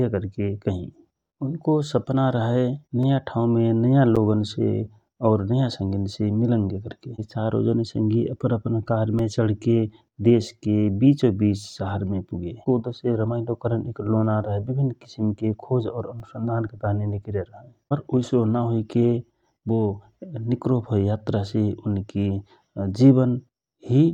करके कहि उनको सपना रहए नयाँ ठाउमे नयाँ लोगनसे और नयाँ संगिनसे मिलंगे करके बे चारौ जनि संगि अपन अपन कारमे चढके देशके विचौ विच शहरमे पुगे उनको उद्देश्य रमाइलो करन इकल्लो नरहए विभिन्न किसिमके खोज और अनुसन्धानके ताँहि निकरे रहएँ और वीसो ना हुइके निकरो भाव यात्रासे उनको जिवन हि